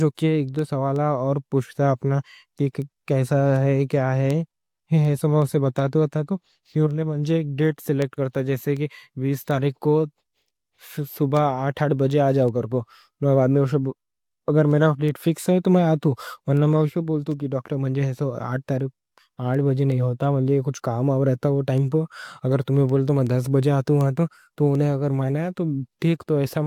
جو کہ ہے ایک دو سوالہ اور پوچھتا: کیسا ہے، کیا ہے، ایسا میں اسے بتاتا ہوں۔ تو انہوں نے مجھے ڈیٹ سیلیکٹ کرتا، جیسے کہ 20 تاریخ کو صبح 8-8 بجے آ جاؤ گھر کو۔ اگر میرا ڈیٹ فکس ہے تو میں آتا ہوں، ونہ میں اسے بولتا ہوں: ڈاکٹر، مجھے 8 تاریخ 8 بجے نہیں ہوتا، مجھے کچھ کام آ رہتا ہو ٹائم پو۔ اگر تمہیں بولتا ہوں 10 بجے آتا ہوں، تو انہیں اگر مانا ہے تو ٹھیک۔ تو ایسا